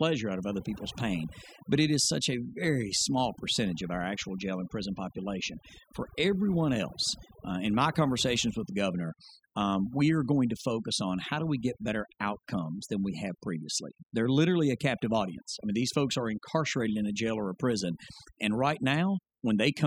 pleasure out of other people's pain, but it is such a very small percentage of our actual jail and prison population. For everyone else, uh, in my conversations with the governor, um, we are going to focus on how do we get better outcomes than we have previously. They're literally a captive audience. I mean, these folks are incarcerated in a jail or a prison. And right now, when they come